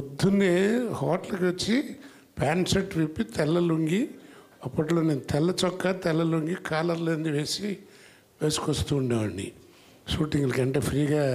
పొద్దున్నే హోటల్కి వచ్చి ప్యాంట్ షర్ట్ విప్పి తెల్ల లుంగి అప్పట్లో నేను తెల్ల చొక్కా తెల్ల లొంగి కాలర్లేని వేసి వేసుకొస్తూ ఉండేవాడిని షూటింగ్లకి అంటే ఫ్రీగా